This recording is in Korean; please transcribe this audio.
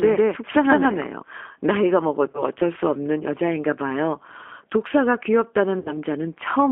하는데 속상하네요. 나이가 먹어도 어쩔 수 없는 여자인가 봐요. 독사가 귀엽다는 남자는 처음